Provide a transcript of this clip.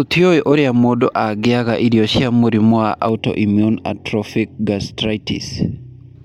Tũtiũĩ ũrĩa mũndũ angĩaga irio cia mũrimũ wa autoimmune atrophic gastritis.